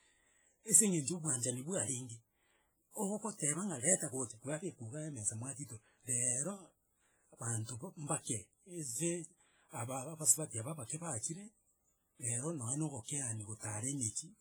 ase eng'encho obwanchani bwarenge, ogogoteba ng'a reta gocha bwabekwa igaa emesa mwatitora. Rero, banto bambake, ase aba abasubati aba abake baachire, rero nonye na ogokea ni gotara emechie